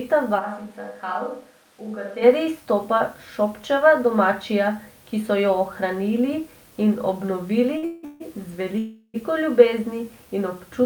vasica Kal, v kateri izstopa Šobčeva domačija, ki so jo ohranili in obnovili z veliko ljubezni in